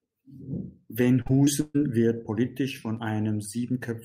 Veenhusen wird politisch von einem siebenköpfigen